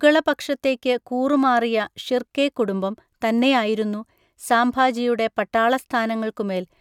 മുഗളപക്ഷത്തേക്ക് കൂറുമാറിയ ഷിർക്കെ കുടുംബം തന്നെയായിരുന്നു സാംഭാജിയുടെ പട്ടാളസ്ഥാനങ്ങള്‍ക്കു മേല്‍